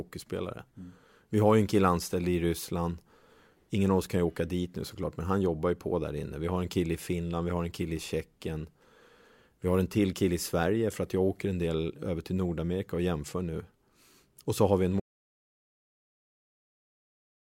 hockeyspelare. Mm. Vi har ju en kille anställd i Ryssland. Ingen av oss kan ju åka dit nu såklart, men han jobbar ju på där inne. Vi har en kille i Finland, vi har en kille i Tjeckien. Vi har en till kille i Sverige för att jag åker en del över till Nordamerika och jämför nu. Och så har vi en mitt